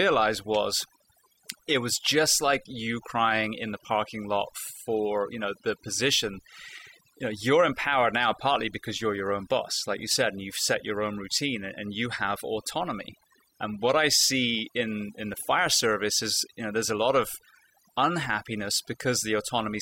realized was it was just like you crying in the parking lot for, you know, the position. You know, you're empowered now partly because you're your own boss, like you said, and you've set your own routine and you have autonomy. And what I see in in the fire service is, you know, there's a lot of unhappiness because the autonomy